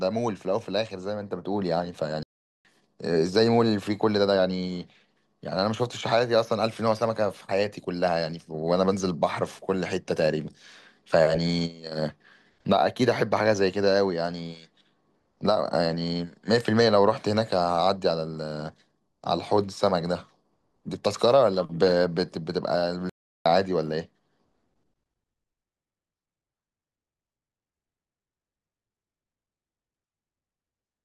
ده مول في الاول وفي الاخر زي ما انت بتقول يعني فيعني ازاي مول في كل ده ده يعني يعني انا ما شفتش في حياتي اصلا الف نوع سمكه في حياتي كلها يعني ف- وانا بنزل البحر في كل حته تقريبا فيعني آه، لا اكيد احب حاجه زي كده قوي يعني لا يعني 100% لو رحت هناك هعدي على ال- على الحوض السمك ده دي التذكره ولا ب- بت- بتبقى الفرجه عادي ولا ايه